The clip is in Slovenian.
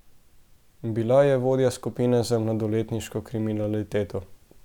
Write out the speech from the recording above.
Bila je vodja skupine za mladoletniško kriminaliteto.